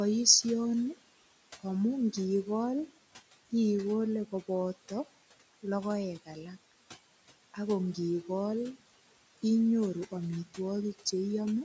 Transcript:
boisioni amu ngigol ii igole kopoto logoek alak ago ngigol ii inyoru amitwogik che iyome